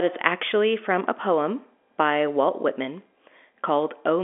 it's actually from a poem by Walt Whitman called Oh